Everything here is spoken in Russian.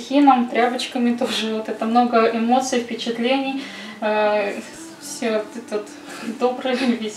мастихином, тряпочками тоже. Вот это много эмоций, впечатлений. Все, ты тут добрый, веселый